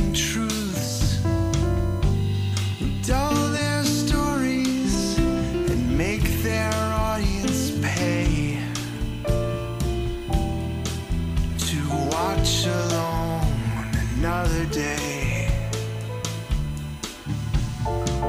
truths dull their stories and make their audience pay to watch alone another day